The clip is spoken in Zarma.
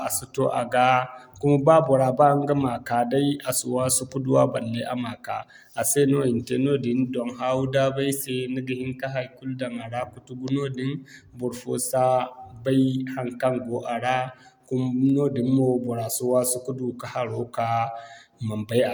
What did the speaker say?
a si to a ga kuma ba bora ba ɲga ma ka day a si waasi ka duwa balle a ma ka. A se no i na te noodin don haawu-daabay se, ni ga hin ka haikulu daŋ a ra ka tugu noodin, barfo sa bay haŋkaŋ go a ra kuma noodin mo bora si waasu ka du ka haro ka i man bay a